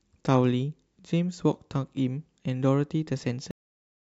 Tao Li James Wong Tuck Yim and Dorothy Tessensohn